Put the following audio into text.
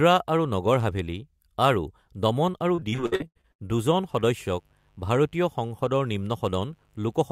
আৰু নগৰ হাভেলি আৰু দমন আৰু দিউৱে দুজন সদস্যক ভাৰতীয় সংসদৰ নিম্ন সদন লোকসভালৈ